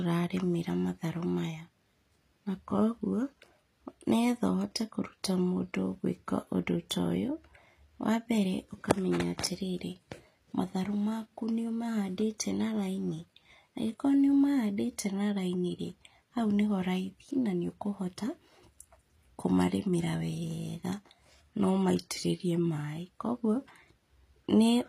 tũrarĩmĩra matharũ maya, na koguo, nĩgetha ũhote kũruta mũndũ gwĩka ũndũ ta ũyũ, wambere ũkamenya atĩrĩrĩ, matharũ maku nĩũmahandĩte na raini, angĩkorwo nĩũmahandĩte na raini rĩ, hau nĩho raithi nanĩũkũhota kũmarĩmĩra wega, nomaitĩrĩrie maĩ, koguo